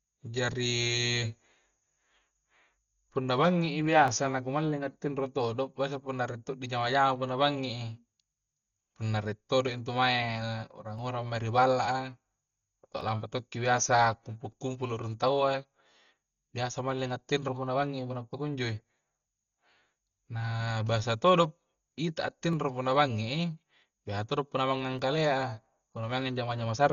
jari punna bangi'i biasa na ku malling atindro todo biasa punna rie to dijama-jama punna bangi'i punna re' todo intu mae intu urang-uranga ri balla a to lampa to' ki biasa ku' kumpulu rung taua, biasa mallinga atindro punna bangi'i punna pakunjoi na biasa todo ita'a tindro punna bangi'i, biasa todo punna mangngang kale'a punna banging'i jama-jamang